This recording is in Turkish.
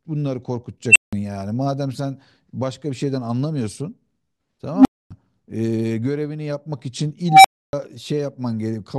bunları korkutacaksın yani. Madem sen başka bir şeyden anlamıyorsun. Tamam Ee, görevini yapmak için illa da şey yapman gerekiyor.